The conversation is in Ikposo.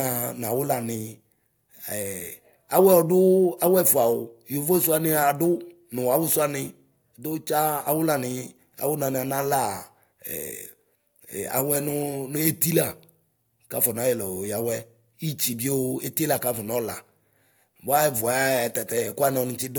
nawulani ɛɛ awɛ ɔdua awefua o: yovosuani adu nuu awusuani; du tsaa awulani awunani analaa ɛɛ awɛ nusi netila kafɔnayɔɛ laoo yowie. Itsibioo etila kafɔnɔla, bua ɛvʋɛa atatɛkuani ɔnatsidu